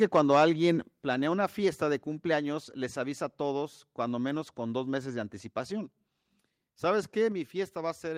que cuando alguien planea una fiesta de cumpleaños, les avisa a todos, cuando menos con dos meses de anticipación. ¿Sabes qué? Mi fiesta va a ser